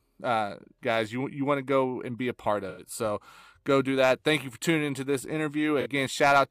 uh, guys, you you want to go and be a part of it. So go do that. Thank you for tuning into this interview. Again, shout out